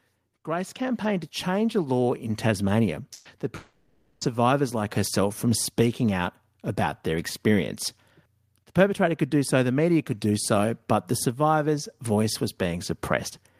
Grace campaigned to change a law in Tasmania that survivors like herself from speaking out about their experience. The perpetrator could do so, the media could do so, but the survivor's voice was being suppressed.